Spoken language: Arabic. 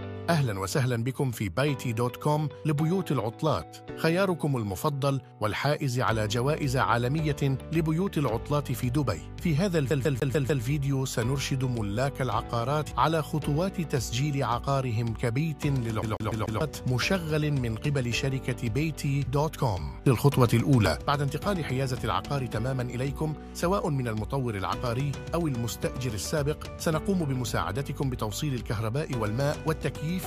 أهلا وسهلا بكم في بيتي دوت كوم لبيوت العطلات خياركم المفضل والحائز على جوائز عالمية لبيوت العطلات في دبي في هذا الفيديو سنرشد ملاك العقارات على خطوات تسجيل عقارهم كبيت للعطلات مشغل من قبل شركة بيتي دوت كوم للخطوة الأولى بعد انتقال حيازة العقار تماما إليكم سواء من المطور العقاري أو المستأجر السابق سنقوم بمساعدتكم بتوصيل الكهرباء والماء والتكييف